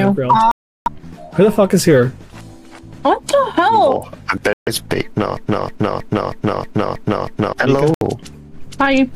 you. Real. Who the fuck is here? What the hell? I'm betting it's big. No. Hello. Hi.